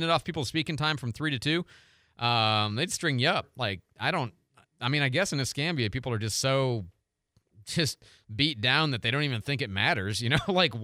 off people's speaking time from three to two, um, they'd string you up. Like I don't. I mean, I guess in Escambia, people are just so just beat down that they don't even think it matters. You know, like